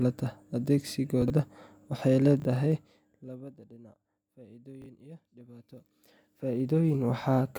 dhalata adeegsigooda waxay leedahay labada dhinac — faa’iido iyo dhibaato. Faa’iidadooda waxaa ka